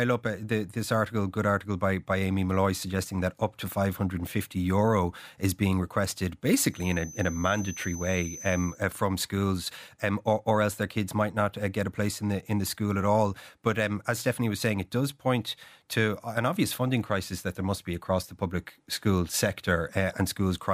up. Uh, the, this article, good article by, by Amy Molloy, suggesting that up to 550 euro is being requested basically in a, in a mandatory way um, uh, from schools, um, or, or else their kids might not uh, get a place in the in the school at all. But um, as Stefanie was saying, it does point to an obvious funding crisis that there must be across the public school sector uh, and schools